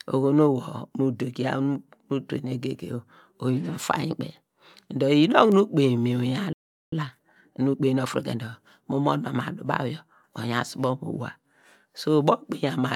Oho uwo mu dogiya nu mu tonne goge oyin ofainy kpei dor iyin okunu ukpeiny mu inwin ala, nu ukpeiny ofruke dor mu mon ma mu adu baw yor, moyansubo uva so ubo kpeinyam mu